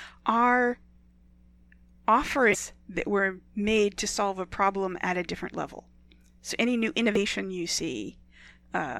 are offerings that were made to solve a problem at a different level. So any new innovation you see um,